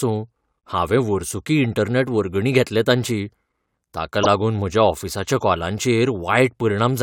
आसूं, हांवें वर्सुकी इंटरनॅट वर्गणी घेतल्या तांची. ताका लागून म्हज्या ऑफिसाच्या कॉलांचेर वायट परिणाम